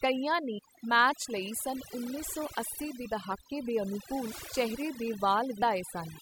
ਕਈਆਂ ਨੇ ਮੈਚ ਲਈ ਸੰਨ ਉੱਨੀ ਸੌ ਅੱਸੀ ਦੇ ਦਹਾਕੇ ਦੇ ਅਨੁਕੂਲ ਚਿਹਰੇ ਦੇ ਵਾਲ ਵੀ ਵਧਾਏ ਸਨ।